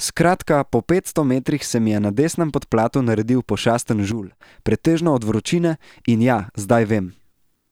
Skratka po petsto metrih se mi je na desnem podplatu naredil pošasten žulj, pretežno od vročine, in ja zdej vem.